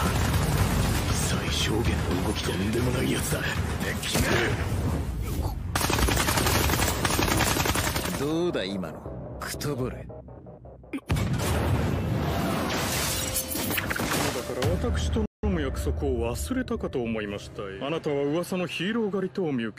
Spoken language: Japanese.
最小限の動きとんでもないやつだ決めるどうだ今のくたぼれから私と飲む約束を忘れたかと思いましたあなたは噂のヒーロー狩りとお見受